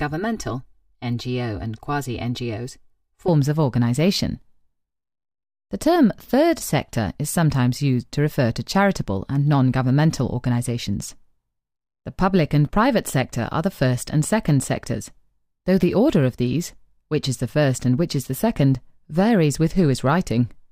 governmental NGO and quasi NGOs forms of organisation. The term third sector is sometimes used to refer to charitable and non governmental organisations. The public and private sector are the first and second sectors, though the order of these, which is the first and which is the second, varies with who is writing.